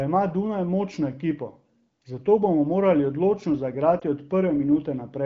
ima Dunaj močno ekipo, zato bomo morali odločno zaigrati od prve minute naprej.